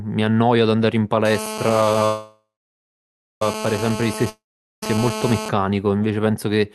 mi annoio ad andare in palestra a fare sempre gli stessi è molto meccanico, invece penso che